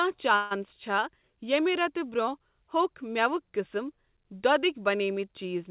کانٛہہ چانس چھےٚ ییٚمہ رٮ۪تہٕ برٛونٛہہ ہوٚکھ مٮ۪وٕکؠ قٕسٕم، دۄدٕکؠ بنیمٕتۍ چیٖز